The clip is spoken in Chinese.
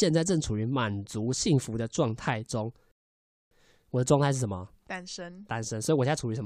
现在正处于满足幸福的状态中。我的状态是什么？单身。单身，所以我现在处于什